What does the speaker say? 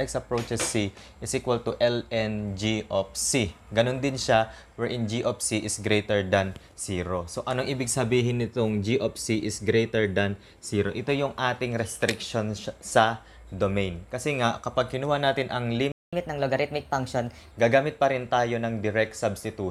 x approaches c is equal to ln g of c. Ganon din siya wherein g of c is greater than 0. So, anong ibig sabihin nitong g of c is greater than 0? Ito yung ating restriction sa domain. Kasi nga, kapag kinuha natin ang limit ng logarithmic function, gagamit pa rin tayo ng direct substitution.